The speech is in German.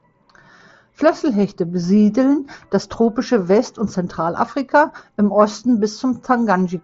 Flösselhechte besiedeln das tropische West- und Zentralafrika, im Osten bis zum Tanganjikasee.